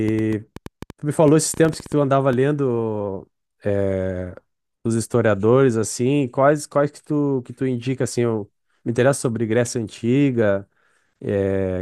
E tu me falou esses tempos que tu andava lendo eh, os historiadores, assim. Quais, quais que tu, que tu indica, assim? Eu me interesso sobre Grécia Antiga, eh,